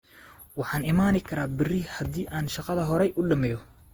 Waxaan iman karaa berri haddii aan shaqada hore u dhammeeyo